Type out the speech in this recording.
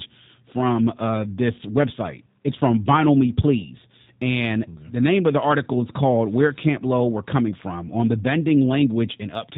from uh, this website. It's from Vinyl Me Please. And okay. the name of the article is called Where Camp Lo We're Coming From on the Bending Language in Uptown